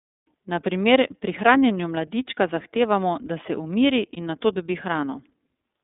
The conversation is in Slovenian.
Na primer, pri hranjenju mladička zahtevamo, da se umiri in nato dobi hrano.